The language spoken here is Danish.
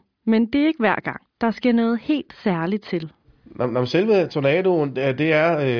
Men det er ikke hver gang. Der skal noget helt særligt til. Når selve tornadoen, det er,